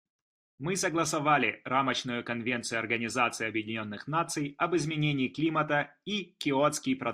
Мы согласовали Рамочную конвенцию Организации Объединенных Наций об изменении климата и Киотский